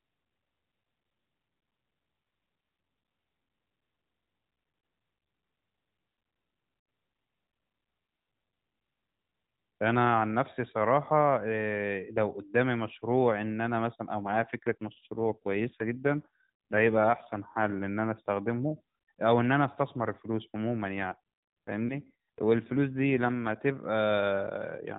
انا عن نفسي صراحة إيه لو قدامي مشروع ان انا مثلا او معايا فكرة مشروع كويسة جدا ده هيبقى احسن حل ان انا استخدمه او ان انا استثمر الفلوس عموما يعني فاهمني والفلوس دي لما تبقى